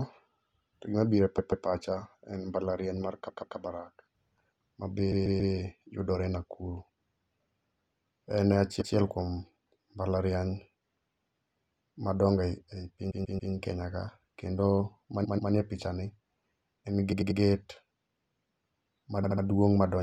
to gima biro e pacha en mbalariany ma Kabarak mayudore Nakuru. Ene achiel kuom mbalariany madongo e Kenya ka kendo manie pichani en [ccs]gate maduong madonjo